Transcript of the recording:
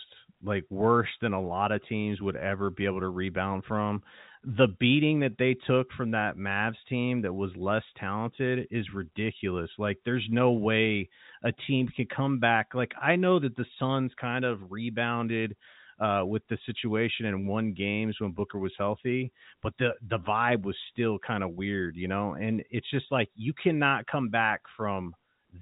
like worse than a lot of teams would ever be able to rebound from. The beating that they took from that Mavs team that was less talented is ridiculous. Like, there's no way a team can come back. Like, I know that the Suns kind of rebounded uh, with the situation and won games when Booker was healthy, but the the vibe was still kind of weird, you know. And it's just like you cannot come back from